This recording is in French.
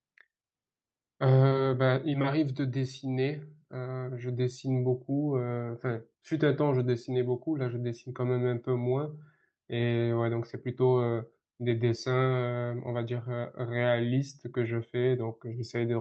Euh, bah, il m'arrive de dessiner. Euh, je dessine beaucoup. euh, Enfin, fut un temps, je dessinais beaucoup. Là, je dessine quand même un peu moins. Et ouais, donc c'est plutôt euh, des dessins, euh, on va dire euh, réalistes que je fais. Donc, j'essaie de